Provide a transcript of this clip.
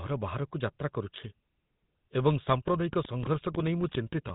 ସହର ବାହାରକୁ ଯାତ୍ରା କରୁଛି ଏବଂ ସାମ୍ପ୍ରଦାୟିକ ସଂଘର୍ଷକୁ ନେଇ ମୁଁ ଚିନ୍ତିତ।